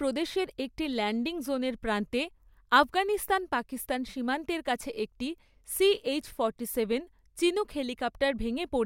প্রদেশের একটি ল্যান্ডিং জোনের প্রান্তে আফগানিস্তান পাকিস্তান সীমান্তের কাছে একটি CH forty seven, Chinook helicopter ভেঙে পড়ে